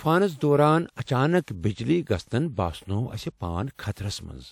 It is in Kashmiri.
طوفانس دوران اچانک بجلی گژھنن باسنوو اسہِ پان خطرس منز ۔